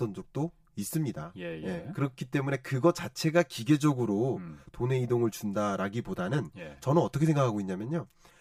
적도 있습니다. 예, 예. 예. 그렇기 때문에 그거 자체가 기계적으로 음. 돈의 이동을 준다라기보다는 예. 저는 어떻게 생각하고 있냐면요.